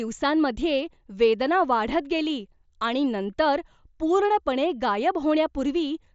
दिवसांमध्ये वेदना वाढत गेली आणि नंतर पूर्णपणे गायब होण्यापूर्वी